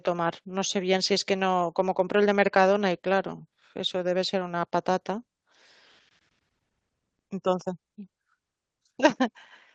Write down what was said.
tomar. No sé bien si es que no, como compro el de Mercadona y claro, eso debe ser una patata. Entonces,